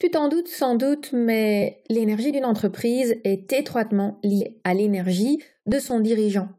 Tu t'en doutes sans doute, mais l'énergie d'une entreprise est étroitement liée à l'énergie de son dirigeant.